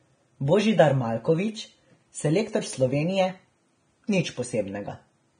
Božidar Maljković, selektor Slovenije: 'Nič posebnega.